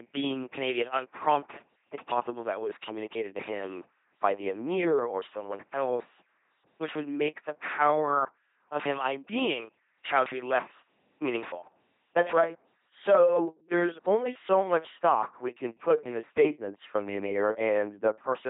being Canadian unprompted. It's possible that was communicated to him by the emir or someone else. Which would make the power of him IDing Chaudhry less meaningful. That's right. So there's only so much stock we can put in the statements from the emir and the person